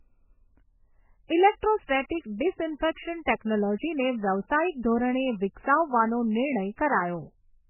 electrostatic disinfection ટેક્નોલોજીને વ્યાવસાયિક ધોરણે વિકસાવવાનો નિર્ણય કરાયો